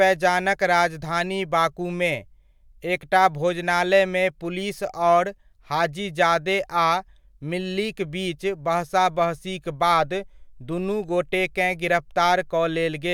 अजरबैजानक राजधानी बाकूमे, एकटा भोजनालयमे पुलिस आओर हाजीजादे आ मिल्लीक बीच बहसा बहसीक बाद दुनु गोटेकेँ गिरफ्तार कऽ लेल